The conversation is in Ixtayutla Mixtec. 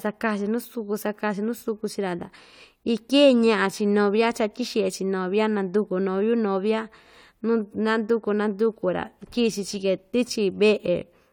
saka‑chi nuu sukun saka‑chi nuu sukun chii‑ra ta ityeen ñaꞌa chii novia ichatyixeꞌe‑chi novia nanduku noviu novia nu nanduku nanduku‑ra tyiꞌi‑chi chii‑ke tichi veꞌe